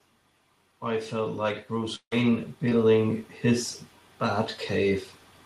I felt like Bruce Wayne building his Batcave!